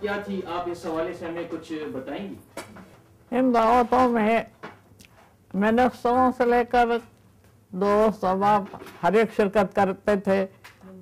क्या थी आप इस हवाले से हमें कुछ बताएंगी इन दावतों में मैंने से लेकर दोस्त अहबाब हर एक शिरकत करते थे